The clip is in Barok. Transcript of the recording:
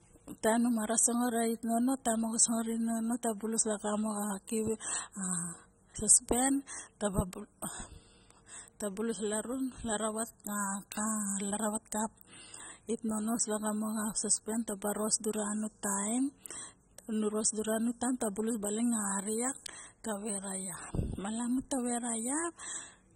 Taem nu mara sangot a ait nono ta bulus lagamo xa kive o xa sopen taba bulus laruno laravat kap a ait nono uso lagamo xa sopen taba ros dura nu taem bu bulus balin ari vak okay nu sa vera